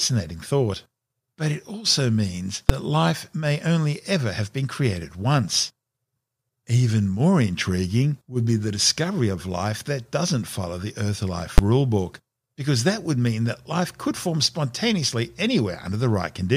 fascinating thought. But it also means that life may only ever have been created once. Even more intriguing would be the discovery of life that doesn't follow the Earth Life rulebook, because that would mean that life could form spontaneously anywhere under the right